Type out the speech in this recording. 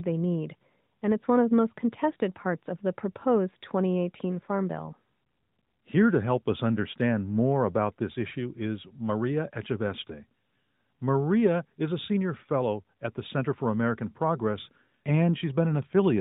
they need, and it's one of the most contested parts of the proposed 2018 Farm Bill. Here to help us understand more about this issue is Maria Echaveste. Maria is a senior fellow at the Center for American Progress, and she's been an affiliate